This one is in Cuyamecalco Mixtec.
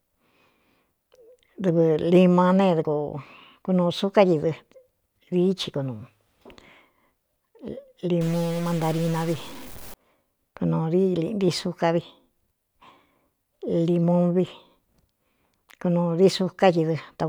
idɨvɨ lima nekunūu sucá ɨí dɨ dií chi kunuu limu mantarina vi knud ni suka vi limuvi kunūu dií sucá ií dɨ takóó